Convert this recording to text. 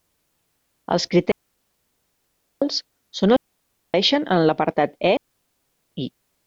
Els criteris territorials són s'estableixen en l'apartat E I.